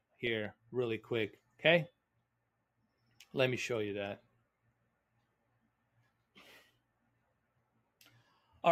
here really quick. Okay, let me show you that. All